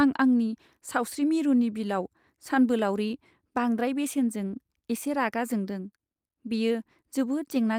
आं आंनि सावस्रि मिरुनि बिलाव सानबोलावरि बांद्राय बेसेनजों एसे रागा जोंदों, बेयो जोबोद जेंना